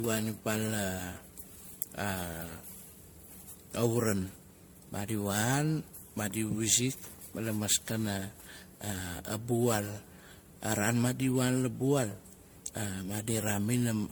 waan apaala lauran. Maadi waan, maadi wizik, ma lamaskana buaal. Arraan maadi waan la buaal, maadi raamun